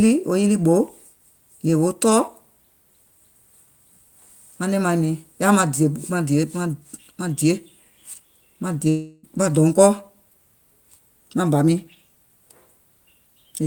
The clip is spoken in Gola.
yiliì, wo yilì ɓòù, yèè wo tɔɔ, maŋ nɛ̀ŋ maŋ miiŋ yaȧ maŋ maŋ dɔ̀nkɔɔ, màŋ